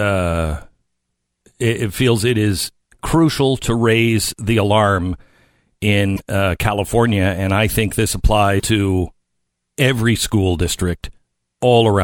uh, it, it, feels it is crucial to raise the alarm in uh, California, and I think this applies to every school district all